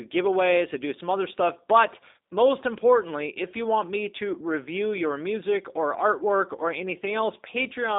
giveaways, I do some other stuff, but most importantly, if you want me to review your music or artwork or anything else, Patreon